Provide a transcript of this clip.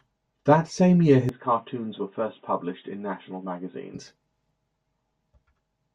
That same year his cartoons were first published in national magazines.